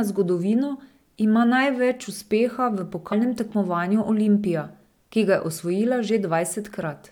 zgodovino ima največ uspeha v pokalnem tekmovanju Olimpija, ki ga je osvojila že dvajsetkrat.